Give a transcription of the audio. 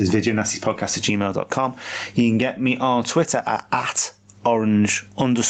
is videonasties.podcast at gmail.com. You can get me on Twitter at, at orange